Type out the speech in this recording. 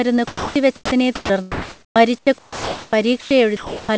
കുത്തി വച്ചതിനെ തുടർന്നു മരിച്ച കുട്ടി പരീക്ഷയെഴുതി